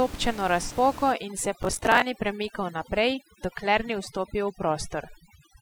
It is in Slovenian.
nazobčano razpoko in se postrani premikal naprej, dokler ni vstopil v prostor.